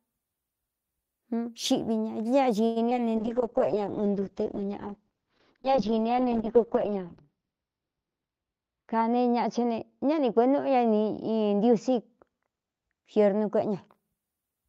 xiꞌví ñaéɨ ñꞌ īni ña ne ntíko kuéꞌe ña ɨɨn ntute ɨn ñāꞌa ñá cini ña ne ntíko kuéꞌe ña kāne ñaꞌ cá ne ñáꞌni kueꞌe núꞌu ña ni in ntiusí fiernu kueꞌen ña.